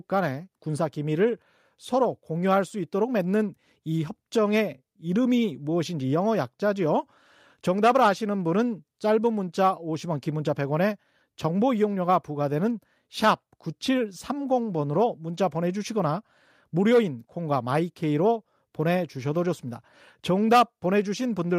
간의 군사 기밀을 서로 공유할 수 있도록 맺는 이 협정의 이름이 무엇인지 영어 약자지요. 정답을 아시는 분은 짧은 문자 50원, 긴 문자 100원에 정보 이용료가 부과되는 샵 9730번으로 문자 보내주시거나 무료인 콩과 마이케이로 보내주셔도 좋습니다. 정답 보내주신 분들